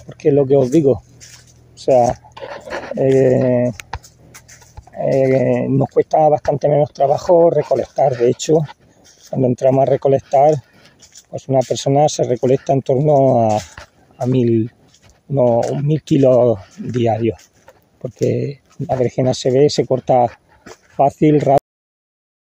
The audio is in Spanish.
Porque es lo que os digo, o sea, eh, eh, nos cuesta bastante menos trabajo recolectar. De hecho, cuando entramos a recolectar, pues una persona se recolecta en torno a, mil, kilos diarios. Porque la vergena se ve, se corta fácil, rápido,